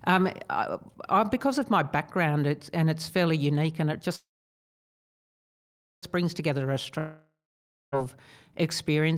Um, I, uh, I, uh, because of my background, it's, and it's fairly unique, and it just brings together a strange of experiences